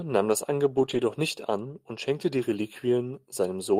nahm das Angebot jedoch nicht an und schenkte die Reliquien seinem Sohn